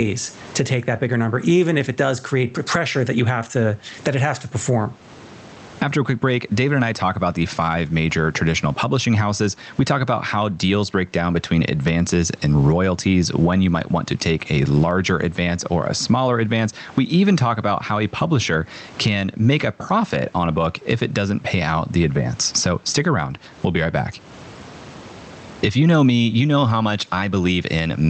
pays to take that bigger number, even if it does create pressure that you have to that it has to perform. After a quick break, David and I talk about the five major traditional publishing houses. We talk about how deals break down between advances and royalties, when you might want to take a larger advance or a smaller advance. We even talk about how a publisher can make a profit on a book if it doesn't pay out the advance. So stick around, we'll be right back. If you know me, you know how much I believe in